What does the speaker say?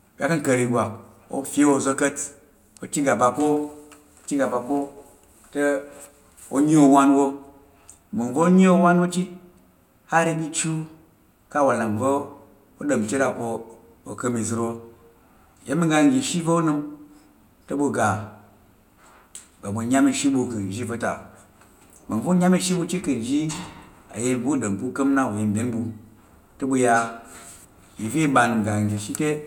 kə nkar igwak ofyə ozo kat tə ofyə oza kat o "cigaba" ko, o "cigaba" ko tə onyi owan wo. Ng vong vo onyi o an wo cit har iga ichu ka a walang vo odom cit la po okam izər wo. Iyem iga ngəshi vo onəm tə bu ga bu ga bu nyəm ishi bu kə zhi vata. Ng vong vo u nya̱ ishi bu cit ka̱ zhi a yən vo udom pa ukam na uyən- byən bu tə bu ya ivo iban ng ga. nzhi tə,